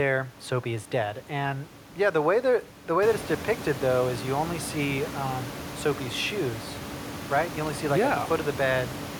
there, Soapy is dead. And yeah, the way that the way that it's depicted though is you only see um, Soapy's shoes, right? You only see like yeah. at the foot of the bed,